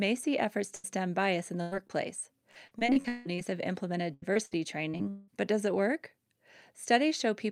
may see efforts to stem bias in the workplace. Many companies have implemented diversity training, but does it work? Studies show people